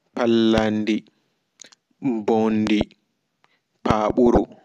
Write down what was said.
Pallandi mɓondi paaɓuru